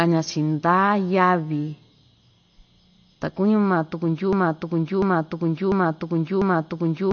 kaña‑chi ndaa yavi ta kuñu ma tuku ndu'u